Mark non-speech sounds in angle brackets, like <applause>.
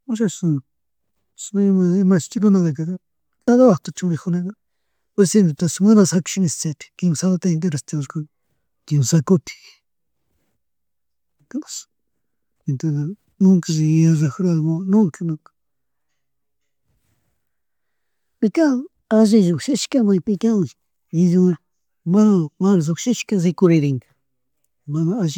Chashnash chishna rimashk, chaykunak <unintelligible> churajarkakuna, presidentash mana shakish nish chaytik quimhs watash entero chuyradorkuna quinshakutin, <noise> ñuka ridur alam wawa, nunca nuna. Chayka alli shukshishka maypika illu mal rukshishka rikuririnka mana alli